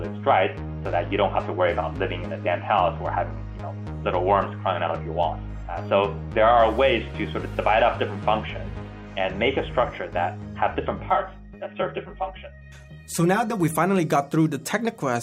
in stride so that you don't have to worry about living in a damp house or having you know little worms crawling out of your walls. Uh, so there are ways to sort of divide up different functions and make a structure that have different parts that serve different functions. So now that we finally got through the technical